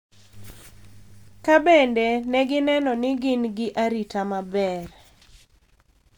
Ka bende ne gineno ni gin gi arita maber.